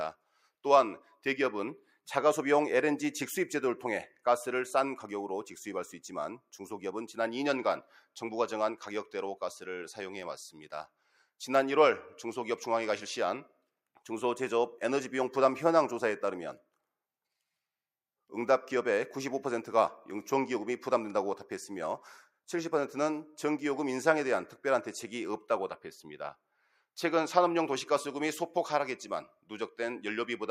또한 대기업은 자가소비용 LNG 직수입 제도를 통해 가스를 싼 가격으로 직수입할 수 있지만 중소기업은 지난 2년간 정부가 정한 가격대로 가스를 사용해 왔습니다. 지난 1월 중소기업 중앙회가 실시한 중소제조업 에너지 비용 부담 현황 조사에 따르면 응답 기업의 95%가 전기요금이 부담된다고 답했으며 70%는 전기요금 인상에 대한 특별한 대책이 없다고 답했습니다. 최근 산업용 도시가스금이 소폭 하락했지만 누적된 연료비